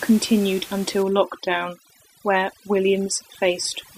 continued until Lockdown, where Williams faced